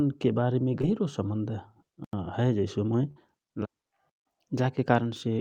बारेमे गहिरो सम्बन्ध हए जैसो मोके लागत हए । जाके कारणा से